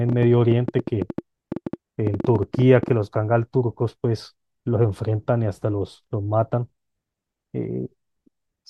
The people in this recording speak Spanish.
en Medio Oriente, que en Turquía, que los kangal turcos, pues los enfrentan y hasta los, los matan, eh,